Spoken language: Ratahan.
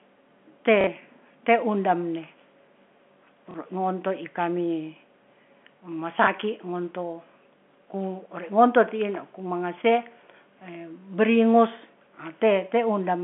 te te undamne oro' ngonto i kami masaki ngonto ku ore nognto ti'i no ku mangase bringus, te undamne